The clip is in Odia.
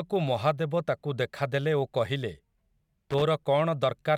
ମହାଦେବ ତାକୁ ଦେଖାଦେଲେ ଓ କହିଲେ, ତୋର କଣ ଦର୍କାର୍